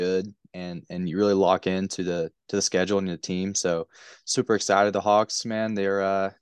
good and and you really lock into the to the schedule and the team. So super excited. The Hawks, man, they're uh